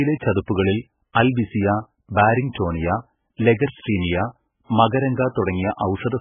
ചതുപ്പുകളിൽ Albizia, Barringtonia, Lagerstroemia, Macaranga തുടങ്ങിയ